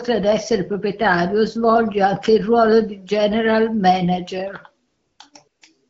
oltre ad essere il proprietario, svolge anche il ruolo di general manager.